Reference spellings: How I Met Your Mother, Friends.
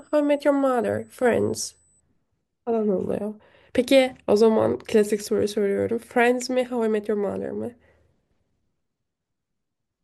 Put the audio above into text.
How I Met Your Mother, Friends falan oluyor. Peki o zaman klasik soru soruyorum. Friends mi, How I Met Your Mother mı?